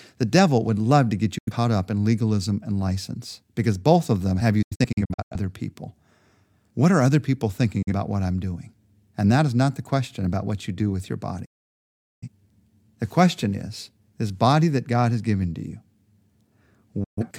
the devil would love to get caught up in legalism and license because both of them have you thinking about other people. What are other people thinking about what I'm doing? And that is not the question about what you do with your body. The question is this body that God has given to you, what